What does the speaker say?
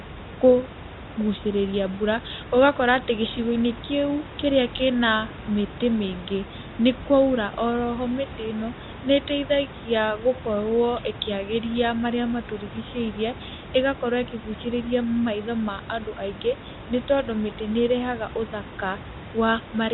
kũgucĩríria mbura, ũgakora atĩ gĩcigo-inĩ kĩu kĩrĩa kĩna mĩtĩ mĩingĩ nĩ kwaura oroho mĩtĩ ĩno nĩ ĩteithagia gũkorwo ĩkĩagĩria marĩa matũrigicĩirie, ĩgakorwo ĩkĩgucĩrĩrria maitho ma andũ aingĩ nĩ tondũ mĩti nĩ ĩrehaga ũthaka wa marĩa